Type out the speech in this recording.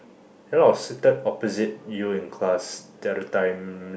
then I was seated opposite you in class the other time